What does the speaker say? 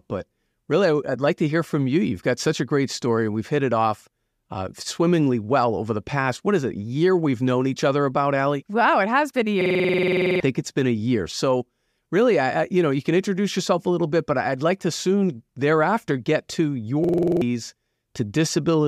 But really, I'd like to hear from you. You've got such a great story, and we've hit it off uh, swimmingly well over the past, what is it, year we've known each other about, Ali? Wow, it has been a year. think it's been a year. So, really, I, I, you know, you can introduce yourself a little bit, but I'd like to soon thereafter get to your keys to disability